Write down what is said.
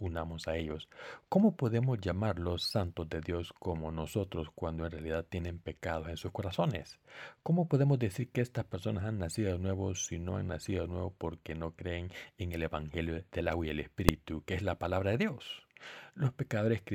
unamos a ellos. ¿Cómo podemos llamarlos santos de Dios como nosotros cuando en realidad tienen pecados en sus corazones? ¿Cómo podemos decir que estas personas han nacido de nuevo si no han nacido de nuevo porque no creen en el Evangelio del agua y el Espíritu, que es la palabra de Dios? Los pecadores